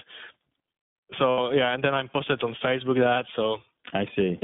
So yeah, and then I'm posted on Facebook that. So I see.